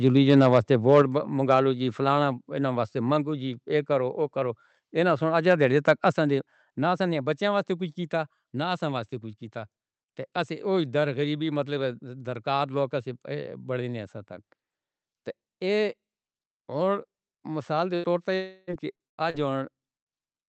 ٹائم اِنہاں واسطے بورڈ منڳالو، جی فلاݨا اِن واسطے منڳاؤ، جی ایہ کرو، او کرو۔ اِن سُݨ اَجّ دےر تَک اَساں نہ بچّیاں واسطے کُجھ کیتا، نہ اَساں واسطے کُجھ کیتا تے اَسے ہوئی۔ درد غریبی مطلب دَرکار۔ لوک اَساں توں وݙے نہیں تھی سڳدے۔ تے ایہ وَریں ہِک ٻئی مثال اے کہ اَجّ وَرُن.